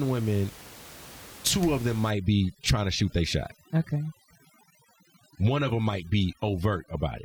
women, two of them might be trying to shoot their shot. Okay. One of them might be overt about